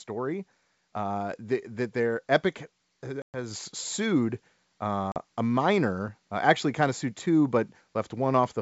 story. Uh, that their Epic has sued uh, a minor, uh, actually kind of sued two, but left one off the